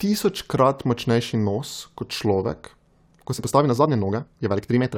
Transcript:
tisočkrat močnejši nos kot človek, ko se postavi na zadnje noge, je velik tri metre.